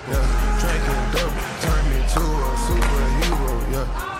yeah. Drinking dope, turn me to a superhero, yeah,